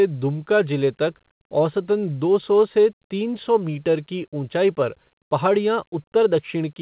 दुमका जिले तक औसतन दो सौ से तीन सौ मीटर की ऊँचाई पर पहाड़ियाँ उत्तर दक्षिण